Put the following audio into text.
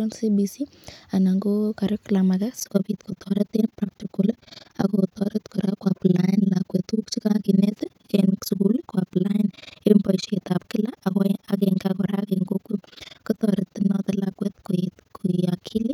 CBC sikopit kotoret lakwet koapplaen eng boisyetab Kila ak